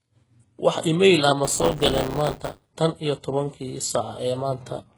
wax iimayl ah ma soo galeen maanta tan iyo tobankii saac ee maanta